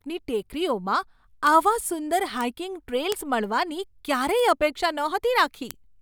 ટેકરીઓમાં આવા સુંદર hiking trails મળવાની ક્યારેય અપેક્ષા નહોતી રાખી.